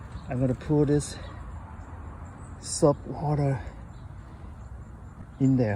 I'm gonna pour this soap water in there.